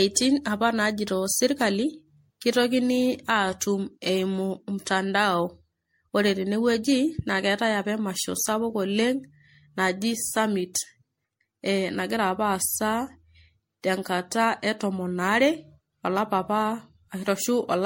isiaitin apa najito sirkali kitokini aatum eimu mtandao. Ore tene wueji naake eetai apa emasho sapuk oleng' naji summit nagira apa aasa tenkata e tomon aare arashu